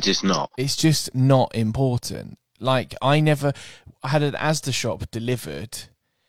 is not. It's just not important. Like I never I had an Asda shop delivered,